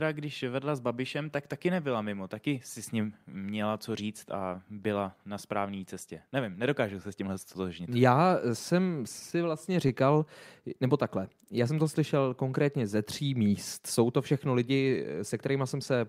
teda, když vedla s Babišem, tak taky nebyla mimo, taky si s ním měla co říct a byla na správné cestě. Nevím, nedokážu se s tímhle stotožnit. Já jsem si vlastně říkal, nebo takhle, já jsem to slyšel konkrétně ze tří míst. Jsou to všechno lidi, se kterými jsem se